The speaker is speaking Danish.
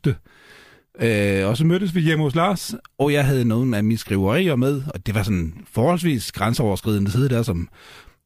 det. Øh, og så mødtes vi hjemme hos Lars, og jeg havde nogle af mine skriverier med, og det var sådan forholdsvis grænseoverskridende tid der, som